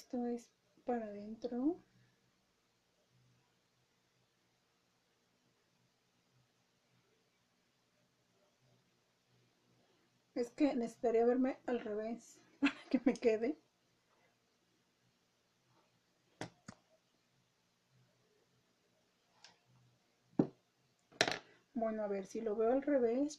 Esto es para adentro. Es que necesitaría verme al revés para que me quede. Bueno, a ver, si lo veo al revés,